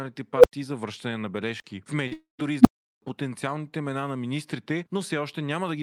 партии за връщане на бележки. В медиите дори потенциалните имена на министрите, но все още няма да ги